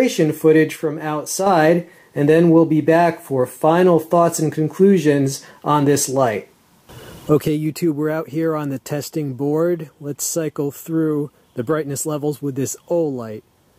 footage from outside, and then we'll be back for final thoughts and conclusions on this light. Okay YouTube, we're out here on the testing board. Let's cycle through the brightness levels with this Olight.